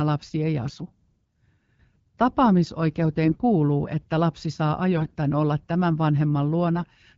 lapsi ei asu. Tapaamisoikeuteen kuuluu, että lapsi saa ajoittain olla tämän vanhemman luona